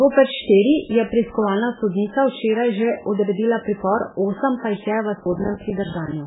Zoper štiri je preiskovalna sodnica včeraj že odredila pripor, osem pa jih je v sodnem pridržanju.